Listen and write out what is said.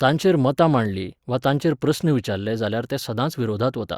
तांचेर मतां मांडलीं, वा तांचेर प्रस्न विचारले जाल्यार तें सदांच विरोधांत वता.